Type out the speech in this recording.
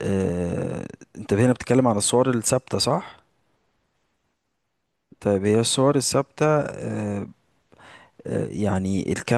آه، انت هنا بتتكلم عن الصور الثابتة صح؟ طيب هي الصور الثابتة آه، آه، يعني الكاميرا